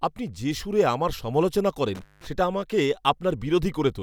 আপনি যে সুরে আমার সমালোচনা করেন সেটা আমাকে আপনার বিরোধী করে